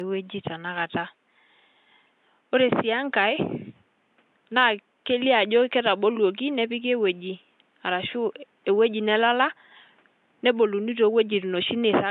tenewueji tana nkaata. Kore sii enkaai naa keilio ajoo keitaboloki nepiiki wueji arashu ewueji nelala . Nebulunii tewueji noshii neiraang'